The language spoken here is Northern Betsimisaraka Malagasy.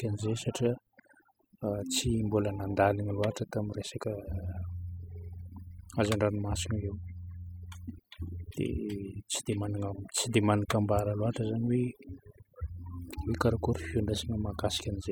an'izay satria tsy mbola nandaligna loatra tamin'ny resaka hazan-dranomasina io. Dia tsy dia magnana- tsy dia magnan-kambara loatra zany hoe karakory fifandraisana mahasika an'izay.